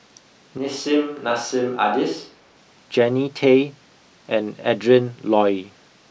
Nissim Nassim Adis Jannie Tay and Adrin Loi